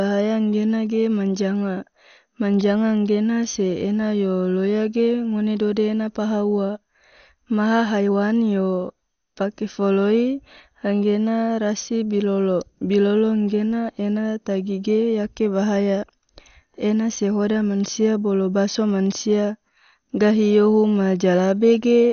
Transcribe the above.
bahaya nggena ge manjanga, manjanga nggena se ena yo loya ge ngone dode ena paha ua, maha haiwan yo pake foloi hanggena rasi bilolo, bilolo nggena ena tagi ge yake bahaya ena sehoda mansia bolo baso mansia gahi yohu majalabe ge